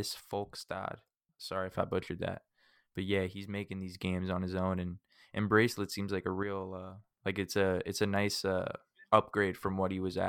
Folkestad. Sorry if I butchered that. But yeah, he's making these games on his own and, Embracelet Bracelet seems like a real uh like it's a it's a nice uh upgrade from what he was at.